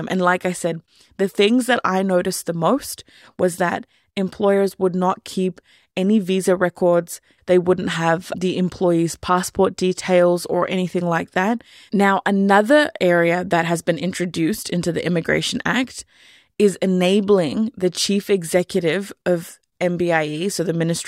And like I said, the things that I noticed the most was that employers would not keep any visa records. They wouldn't have the employee's passport details or anything like that. Now, another area that has been introduced into the Immigration Act is enabling the chief executive of MBIE, so the Ministry